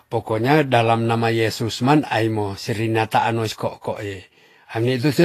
pokoknya dalam nama yesus man aimo serine taan nois ko'ko yei. anitu s